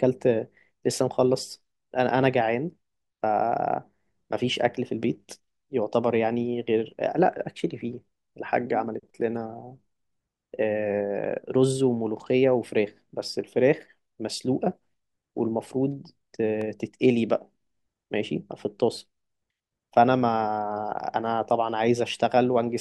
أكلت لسه مخلص أنا أنا جعان ف مفيش أكل في البيت يعتبر يعني غير لا أكشلي فيه الحاجة عملت لنا آه، رز وملوخية وفراخ بس الفراخ مسلوقة والمفروض ت- تتقلي بقى ماشي في الطاسة فأنا ما أنا طبعا عايز أشتغل وأنجز